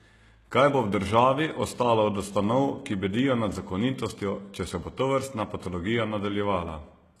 Kaj bo v državi ostalo od ustanov, ki bedijo nad zakonitostjo, če se bo tovrstna patologija nadaljevala?